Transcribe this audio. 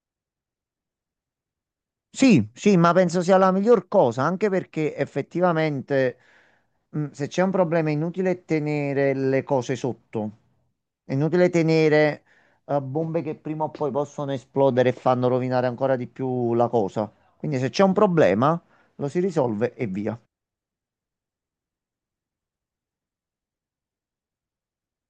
Sì, sì, ma penso sia la miglior cosa, anche perché effettivamente mh, se c'è un problema è inutile tenere le cose sotto, è inutile tenere eh, bombe che prima o poi possono esplodere e fanno rovinare ancora di più la cosa. Quindi se c'è un problema lo si risolve e via.